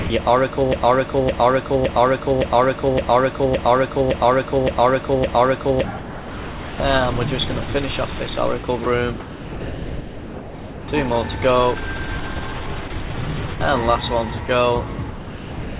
your oracles And we're just going to finish off this oracle room. Two more to go. And last one to go.